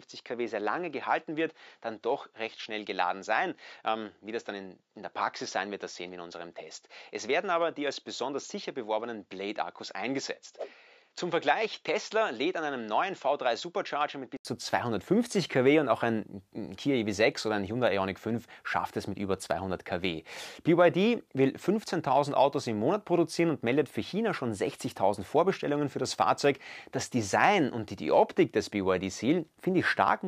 kW sehr lange gehalten wird, dann doch recht schnell geladen sein. Ähm, wie das dann in, in der Praxis sein wird, das sehen wir in unserem Test. Es werden aber die als besonders sicher beworbenen Blade-Akkus eingesetzt. Zum Vergleich, Tesla lädt an einem neuen V3 Supercharger mit bis zu 250 kW und auch ein Kia EV6 oder ein Hyundai Ioniq 5 schafft es mit über 200 kW. BYD will 15.000 Autos im Monat produzieren und meldet für China schon 60.000 Vorbestellungen für das Fahrzeug. Das Design und die, Optik des BYD Seal finde ich stark,